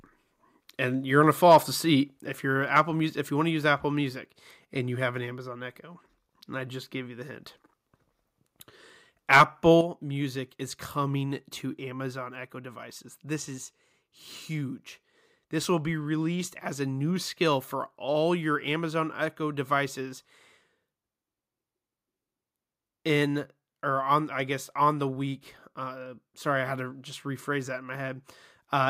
and you're gonna fall off the seat if you're Apple Music if you want to use Apple Music and you have an Amazon Echo, and I just gave you the hint. Apple Music is coming to Amazon Echo devices. This is huge. This will be released as a new skill for all your Amazon Echo devices in or on I guess on the week. Uh, sorry, I had to just rephrase that in my head. Uh,